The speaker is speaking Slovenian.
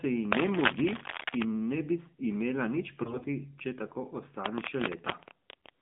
se ji ne mudi in ne bi imela nič proti, če tako ostane še leta.